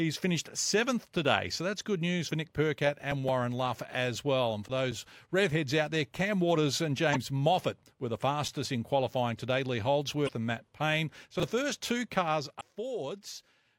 He's finished seventh today, so that's good news for Nick Percat and Warren Luff as well. And for those rev heads out there, Cam Waters and James Moffat were the fastest in qualifying today. Lee Holdsworth and Matt Payne. So the first two cars are Fords.